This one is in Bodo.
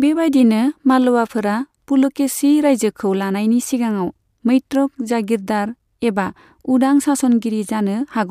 बेबाइदिनो, मालवाफोरा पुलकेशी रायजोखौ लानायनि सिगाङाव मैत्रक जागीरदार एबा उदां शासनगिरि जानो